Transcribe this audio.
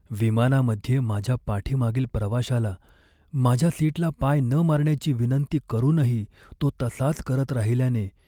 विमानामध्ये माझ्या पाठीमागील प्रवाशाला माझ्या सीटला पाय न मारण्याची विनंती करूनही तो तसाच करत राहिल्याने